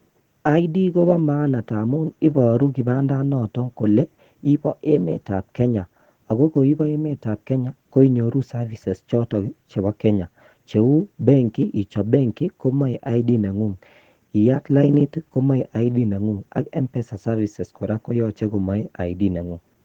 Identification card kopo maana ndamun iboru kipandanoto kole ipo emetab Kenya ako koipo emetab Kenya koinyoru services choton chepo kenya kou ichop Benki komoe identification card, iyat lainit komoe identification card ak Mpesa services kora koyoche komoe identification card nenguny.